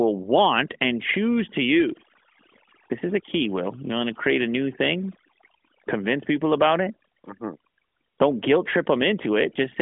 will want and choose to use. This is a key, Will. You want to create a new thing, convince people about it. Mm-hmm. Don't guilt trip them into it. Just